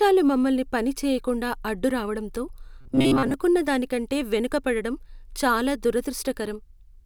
మమ్మల్ని పని చేయకుండా అడ్డురావడంతో మేం అనుకున్న దానికంటే వెనుకపడటం చాలా దురదృష్టకరం.